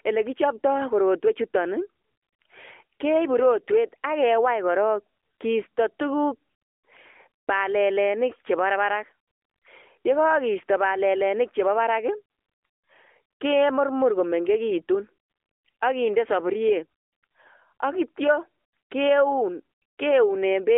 Olegichopto korotwechuton, keipu rotwet ak kewai korog kiisto tuguk, palelinik chebo barak. Yekagoisto palelinik chebo barak ii, kemurmur komengegitun ak kinde sapuriet ak kitya keun, keune beek